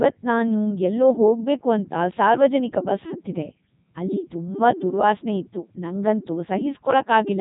ಇವತ್ ನಾನು ಎಲ್ಲೋ ಹೋಗ್ಬೇಕು ಅಂತ ಸಾರ್ವಜನಿಕ ಬಸ್ ಹತ್ತಿದೆ ಅಲ್ಲಿ ತುಂಬಾ ದುರ್ವಾಸನೆ ಇತ್ತು ನಂಗಂತೂ ಸಹಿಸ್ಕೊಳ್ಳಾಕ್ ಆಗಿಲ್ಲ.